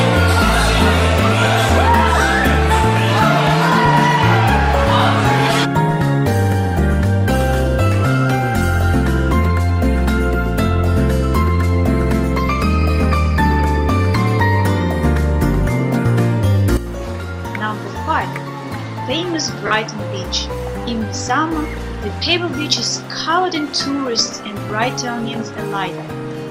around the famous Brighton Beach. In the summer, the Pebble Beach is covered in tourists and Brightonians alike.